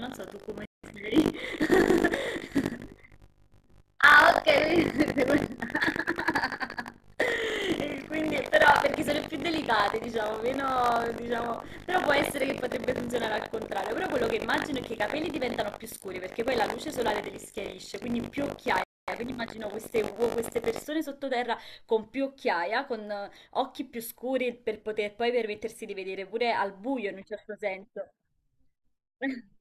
non so tu come sei. Ah, ok, quindi... E Quindi, però, perché sono più delicate, diciamo, meno, diciamo, però può essere che potrebbe funzionare al contrario. Però quello che immagino è che i capelli diventano più scuri perché poi la luce solare te li schiarisce, quindi più occhiaia. Quindi immagino queste, uo- queste persone sottoterra con più occhiaia, con eh, occhi più scuri per poter poi permettersi di vedere pure al buio in un certo senso.